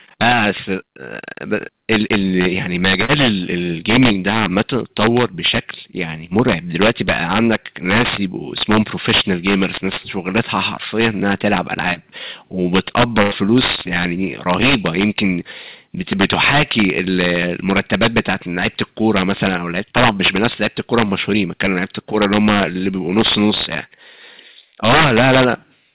اه أس- آه، ب- ال ال يعني مجال ال- الجيمنج ده عامة اتطور بشكل يعني مرعب دلوقتي بقى عندك ناس يبقوا اسمهم بروفيشنال جيمرز ناس شغلتها حرفيا انها تلعب العاب وبتقبض فلوس يعني رهيبة يمكن بت- بتحاكي ال- المرتبات بتاعت لعيبة الكورة مثلا او لعيبة طبعا مش بنفس لعيبة الكورة المشهورين بتكلم عن لعيبة الكورة اللي هم اللي بيبقوا نص نص يعني اه لا لا لا